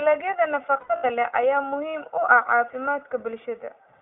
Dalagyada nafaqada leh ayaa muhiim u ah caafimaadka bulshada.